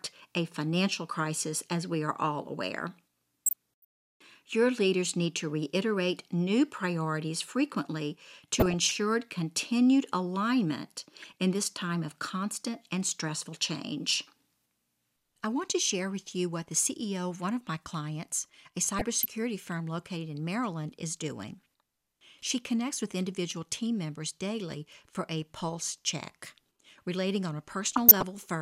a financial crisis, as we are all aware. Your leaders need to reiterate new priorities frequently to ensure continued alignment in this time of constant and stressful change. I want to share with you what the CEO of one of my clients, a cybersecurity firm located in Maryland, is doing. She connects with individual team members daily for a pulse check, relating on a personal level